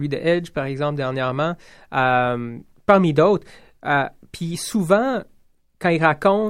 de Edge, par exemple, dernièrement, euh, parmi d'autres. Euh, puis souvent, quand ils racontent,